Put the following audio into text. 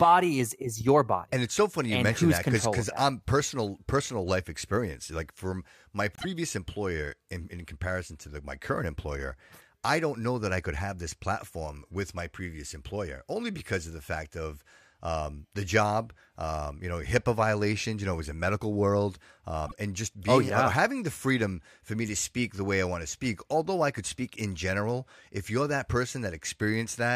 body is is your body? And it's so funny you mentioned that because because I'm personal personal life experience like from my previous employer in, in comparison to the, my current employer, I don't know that I could have this platform with my previous employer only because of the fact of um, the job, um, you know, HIPAA violations, you know, it was a medical world, um, and just oh, being, oh, yeah. uh, having the freedom for me to speak the way I want to speak. Although I could speak in general, if you're that person that experienced that